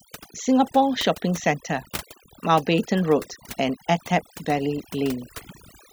Singapore Shopping Centre Mountbatten Road and Attap Valley Lane